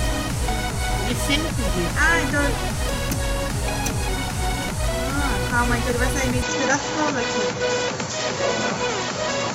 E me pedir. Ah, então... Ah, calma, então ele vai sair meio despedaçando aqui.